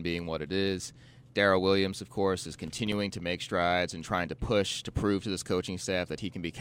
being what it is. Daryl Williams, of course, is continuing to make strides and trying to push to prove to this coaching staff that he can be